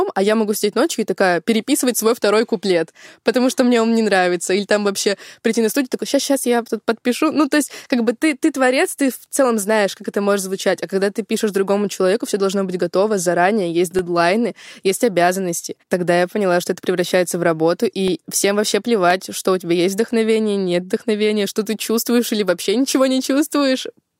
а я могу сидеть ночью и такая переписывать свой второй куплет, потому что мне он не нравится. Или там вообще прийти на студию, такой, сейчас, сейчас я тут подпишу. Ну, то есть, как бы ты, ты творец, ты в целом знаешь, как это может звучать. А когда ты пишешь другому человеку, все должно быть готово заранее, есть дедлайны, есть обязанности. Тогда я поняла, что это превращается в работу, и всем вообще плевать, что у тебя есть вдохновение, нет вдохновения, что ты чувствуешь или вообще ничего не чувствуешь